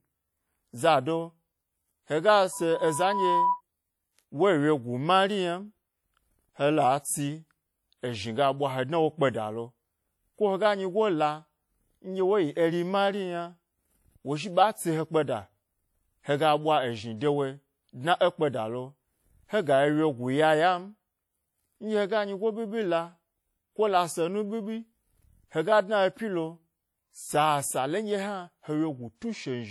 zado hega se eza nɗye wo yi wyegu mari ynan, hela tsi ezhni ga ɓwa he dna wo kpeda lo, ko hega nyigo la nɗye woyi eri marin yna wozhi ɓa tsi he kpeda hega ɓwa ezhnide woe dna e kpada lo hega yi wyegi yaya, nɗye hega ɓiɓi la kola se nu ɓiɓi hega dna he pyilo sasale nɗye hna he wyegu tu shenzhi'o.